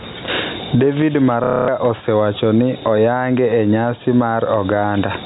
David Maraga osewacho ni oyange e nyasi mag oganda.